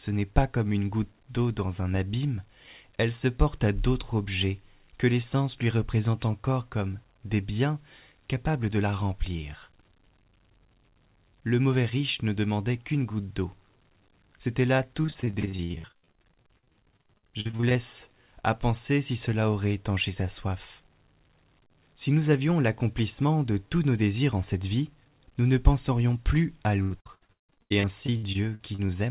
ce n'est pas comme une goutte d'eau dans un abîme, elle se porte à d'autres objets que les sens lui représentent encore comme des biens capables de la remplir. Le mauvais riche ne demandait qu'une goutte d'eau. C'était là tous ses désirs. Je vous laisse à penser si cela aurait étanché sa soif. Si nous avions l'accomplissement de tous nos désirs en cette vie, nous ne penserions plus à l'autre, et ainsi Dieu, qui nous